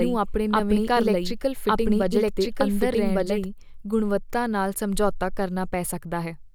ਆਪਣੇ ਨਵੇਂ ਘਰ ਲਈ ਆਪਣੇ ਇਲੈਕਟ੍ਰੀਕਲ ਫਿਟਿੰਗ ਬਜਟ ਦੇ ਅੰਦਰ ਰਹਿਣ ਲਈ ਗੁਣਵੱਤਾ ਨਾਲ ਸਮਝੌਤਾ ਕਰਨਾ ਪੈ ਸਕਦਾ ਹੈ।